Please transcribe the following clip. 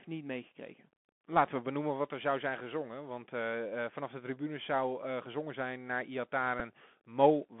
niet meegekregen. Laten we benoemen wat er zou zijn gezongen. Want vanaf de tribune zou gezongen zijn naar Iataren... Mo,